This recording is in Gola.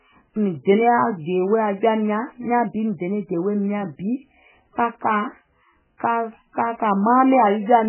mìŋ dene a dèè wèè jɔ̀àim nyàŋ, miàŋ bi dene a dèè wèè miàŋ bi, ka kà ka kà ka kȧ maame yàwi jɔ̀àim